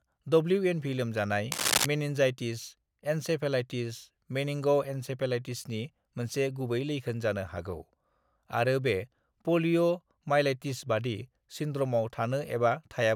WNV लोमजानाय, encephalitis, एन्सेफेलाइटिस, मेनिंग'एन्सेफलाइटिसनि मोनसे गुबै लैखोन जानो हागौ, आरो बे प'लिय'माइलाइटिसबादि सिन्ड्र'मआव थानो एबा थायाबो